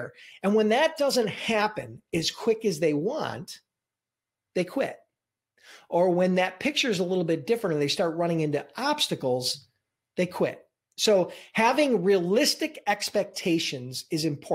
And when that doesn't happen as quick as they want, they quit. Or when that picture is a little bit different and they start running into obstacles, they quit. So having realistic expectations is important.